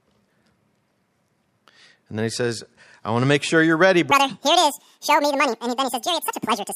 And then he says, I want to make sure you're ready, brother. Here it is. Show me the money. And he, then he says, Jerry, it's such a pleasure to